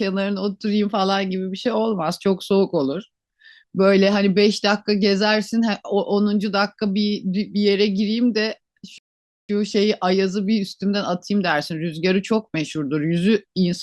kenarına oturayım falan gibi bir şey olmaz. Çok soğuk olur. Böyle hani 5 dakika gezersin, onuncu dakika bir bir yere gireyim de şu şeyi ayazı bir üstümden atayım dersin. Rüzgarı çok meşhurdur. Yüzü